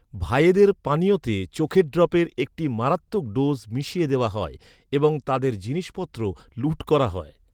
ভাইদের পানীয়তে চোখের ড্রপের একটি মারাত্মক ডোজ মিশিয়ে দেওয়া হয় এবং তাঁদের জিনিসপত্র লুট করা হয়।